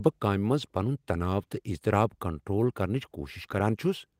بہٕ کامہ منٛز پنٛن تناؤ تہٕ اضطراب کنٹرول کرنٕچ کوٗشش کران چھس